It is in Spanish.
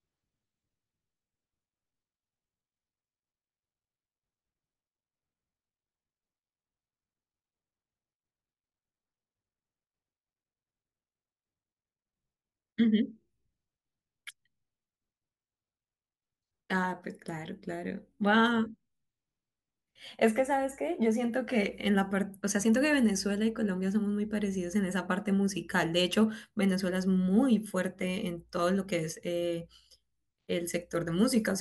Ujú. Ah, pues claro, claro. Wow. Es que, ¿sabes qué? Yo siento que en la parte, o sea, siento que Venezuela y Colombia somos muy parecidos en esa parte musical. De hecho, Venezuela es muy fuerte en todo lo que es eh, el sector de música, o